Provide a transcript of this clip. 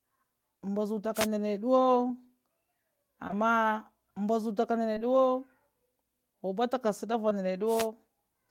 mbazutaka ndanedewo amma mbazutaka ndanedewa mbazaptaka shadahva ndanedewo